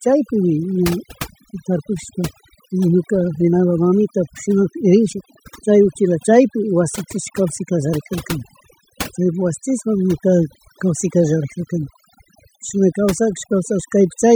chaypimi ña tarpurishpa y ñuka finado mamitapuk shinalatik herencia chay uchila chaypi washichish kawsi kallarijarkani chayapi wasichishpami ñuka kawsayka rarijarkani chishna kawshakush, kawshakush kaypi chaypi